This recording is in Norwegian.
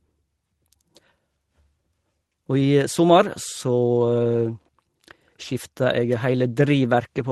Og i sommer, så skifta jeg heile drivverket